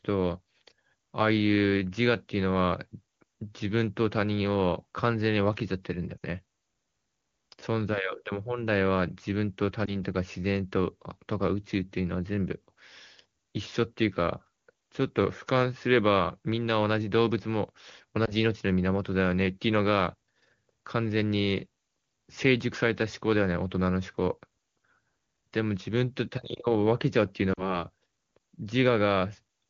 と、ああいう自我っていうのは、自分と他人を完全に分けちゃってるんだよね。存在を。でも本来は自分と他人とか自然と、とか宇宙っていうのは全部一緒っていうか、ちょっと俯瞰すればみんな同じ動物も同じ命の源だよねっていうのが完全に成熟された思考だよね、大人の思考。でも自分と他人を分けちゃうっていうのは自我が